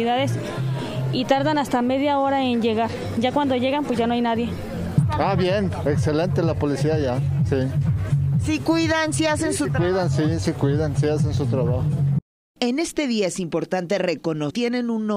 y tardan hasta media hora en llegar. Ya cuando llegan, pues ya no hay nadie. Ah, bien, excelente la policía ya, sí. Sí cuidan, sí hacen su trabajo. Cuidan, sí, sí cuidan, sí hacen su trabajo. En este día es importante reconocer tienen un